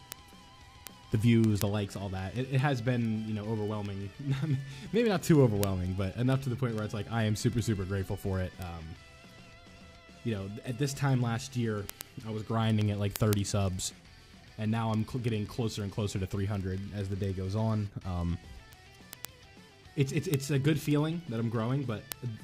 the views, the likes, all that. It, it has been, you know, overwhelming. Maybe not too overwhelming, but enough to the point where it's like I am super, super grateful for it. Um, you know, at this time last year, I was grinding at like 30 subs, and now I'm cl getting closer and closer to 300 as the day goes on. Um, it's, it's it's a good feeling that I'm growing, but